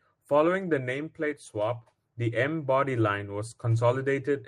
Following the nameplate swap, the M-body line was consolidated